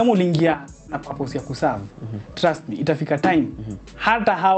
kama uliingia na purpose ya kuserve mm -hmm. trust me itafika time mm -hmm. hata hao